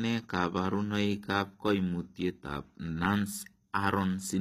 nee koborunoikab koimutietab Nance Horan